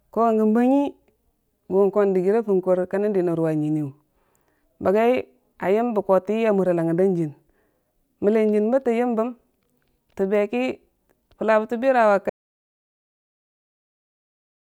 gombangngi kən ko dəgira funkor kənən ruva nyi niiyʊ bʊgai a yəmbe a yəmbe koyega amura tang ngər dan jiiyən mənni jən bətə bire va